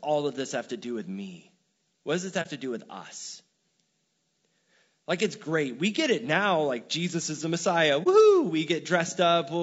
all of this have to do with me? What does this have to do with us? Like, it's great. We get it now. Like, Jesus is the Messiah. Woohoo! We get dressed up. We'll